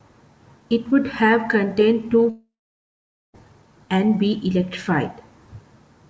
It would have contained two and be electrified.